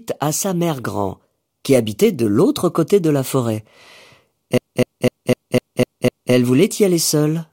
à sa mère grand, qui habitait de l'autre côté de la forêt. Elle voulait y aller seule,